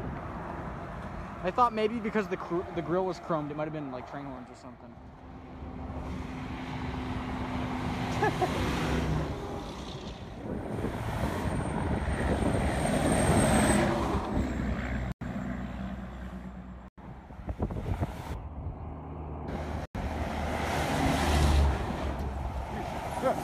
thought maybe because the cr- the grill was chromed, it might have been like train horns or something.